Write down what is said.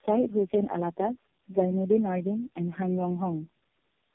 Syed Hussein Alatas Zainudin Nordin and Han Yong Hong